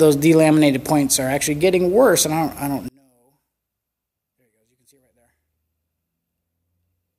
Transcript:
those delaminated points are actually getting worse, and I don't, I don't know. There it goes. You can see it right there.